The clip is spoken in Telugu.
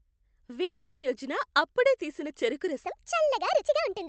రోజున అప్పుడే తీసిన చెరకురసం చల్లగా, రుచిగా ఉంటుంది.